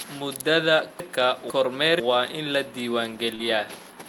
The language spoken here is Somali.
Muddada kormeerka waa in la diiwaangeliyaa.